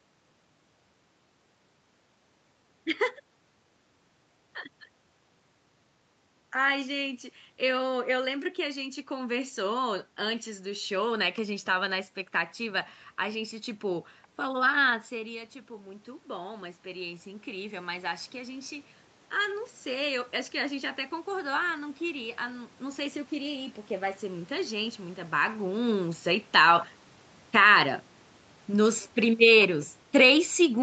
Ai, gente, eu, eu lembro que a gente conversou antes do show, né? Que a gente tava na expectativa. A gente, tipo, falou: ah, seria, tipo, muito bom, uma experiência incrível, mas acho que a gente. Ah, não sei. Eu, acho que a gente até concordou. Ah, não queria. Ah, não não sei se eu queria ir, porque vai ser muita gente, muita bagunça e tal. Cara. Nos primeiros três segundos